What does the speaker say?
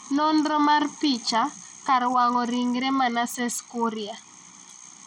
nonro mar picha. kar wang'o ringre Manasses Kuria